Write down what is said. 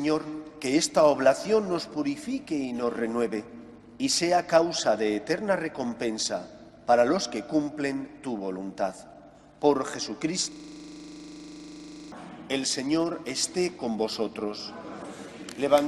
Señor, que esta oblación nos purifique y nos renueve y sea causa de eterna recompensa para los que cumplen tu voluntad. Por Jesucristo El Señor esté con vosotros.